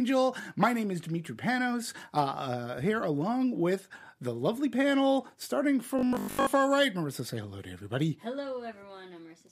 Angel. My name is Dimitri Panos, uh, uh, here along with the lovely panel, starting from our far, far right. Marissa, say hello to everybody. Hello, everyone. I'm Marissa